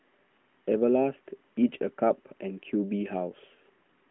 Everlast Each a cup and Q B House